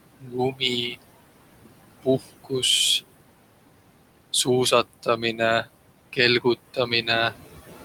lumi, puhkus, suusataminõ, kelgutaminõ,